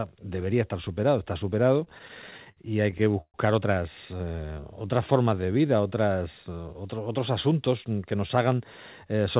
debería estar superado, está superado y hay que buscar otras, eh, otras formas de vida, otras, otros asuntos que nos hagan